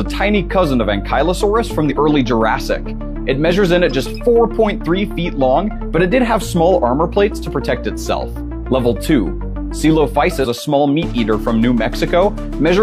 a tiny cousin of Ankylosaurus from early Jurassic. It measures in at just 4.3 feet long, but it did have small armor plates to protect itself. Level 2. Coelophysis a small meat eater from New Mexico, measuring